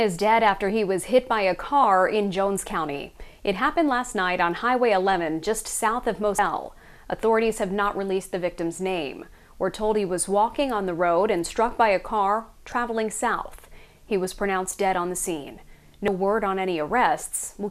is dead after he was hit by a car in Jones County. It happened last night on Highway 11, just south of Moselle. Authorities have not released the victim's name. We're told he was walking on the road and struck by a car traveling south. He was pronounced dead on the scene. No word on any arrests. We'll